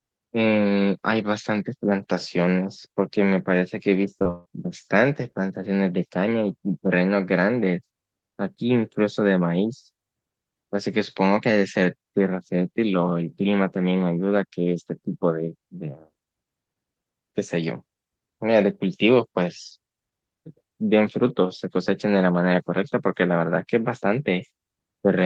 eh, hay bastantes plantaciones, porque me parece que he visto bastantes plantaciones de caña y y terrenos grandes, aquí incluso de maíz. Así que supongo que de ser tierra fértil o el clima también ayuda a que este tipo de, de qué sé yo, mira, de cultivos pues bien frutos, se cosechan de la manera correcta, porque la verdad que es bastante